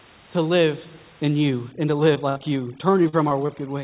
to live in you and to live like you, turning from our wicked ways.